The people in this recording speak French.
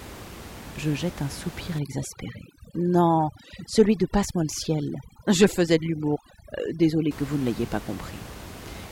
Je jette un soupir exaspéré. Non, celui de Passe-moi le ciel. Je faisais de l'humour. Euh, désolé que vous ne l'ayez pas compris.